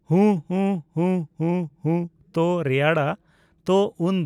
ᱦᱩᱸ, ᱦᱩᱸ, ᱦᱩᱸ, ᱦᱩᱸ᱾ ᱦᱩᱸ ᱛᱚ ᱨᱮᱭᱟᱲᱟ ᱛᱚ ᱩᱱ